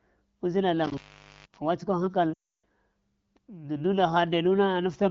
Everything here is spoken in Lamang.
uzina wah tsukwa hankal nda duniya ha neɗuna anaf-taimakal